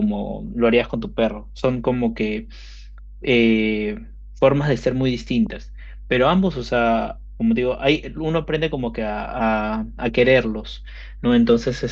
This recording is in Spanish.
como lo harías con tu perro. Son como que eh, formas de ser muy distintas. Pero ambos, o sea, como digo, hay, uno aprende como que a, a, a quererlos, ¿no? Entonces,